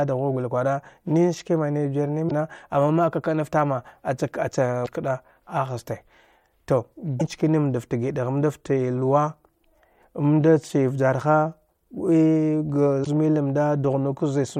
ghu kwara nin ski mani vjir ne na ama ma ma’aka ka’anfftame a cha ka’a cha kɗa ahaste tu nchkani mnda-fta giɗaghmda ftee luwa mnda chi vjarha ga